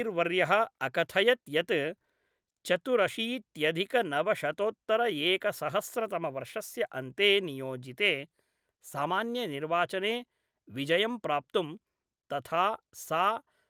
वर्यः अकथयत् यत्, चतुरशीत्यधिकनवशतोत्तरएकसहस्रतमवर्षस्य अन्ते नियोजिते सामान्यनिर्वाचने विजयं प्राप्तुं, तथा सा